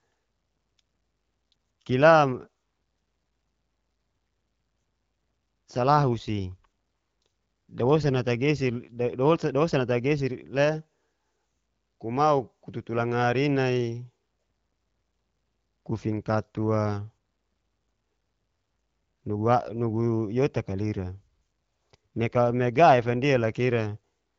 kila salahu si dawosa nata geser le kumau kututu langari'i nai kufingkatu'a nugu iotak'a lira me ga'i fandia loka ira